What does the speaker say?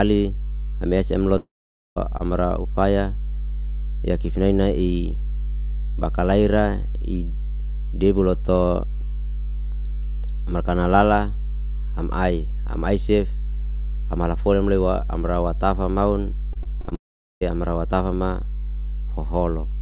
ali hames omloto amra ufaya yakif ne nai i bakalai ra i deboloto amarkanal lala ham ai ham ai sef amala folem lewa amrawa tafa maun amrawa tafa ma ho holo